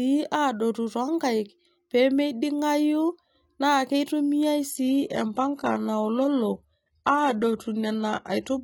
aadotu toonkaik peemiding'ayu naakeitumiyai sii empanka naololo aadotu Nena